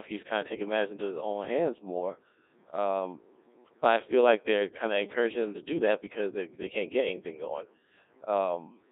he's kind of taking matters into his own hands more. Um, but I feel like they're kind of encouraging him to do that because they, they can't get anything going. Um,